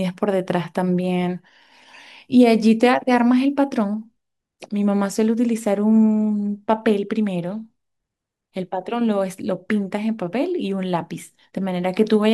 por detrás también. Y allí te, te armas el patrón. Mi mamá suele utilizar un papel primero el patrón lo, es- lo pintas en papel y un lápiz, de manera que tú